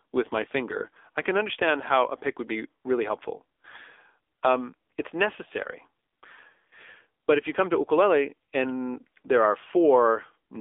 with my finger, I can understand how a pick would be really helpful. Um, it's necessary. But if you come to ukulele and there are four